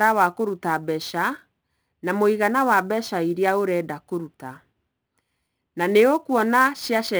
wa kũruta mbeca na mũigana wa mbeca iria ũrenda kũruta. Na nĩũkũona